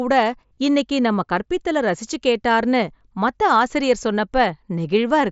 கூட இன்னிக்கு நம்ம கற்பித்தல ரசிச்சு கேட்டார்னு மத்த ஆசிரியர் சொன்னப்ப நெகிழ்வா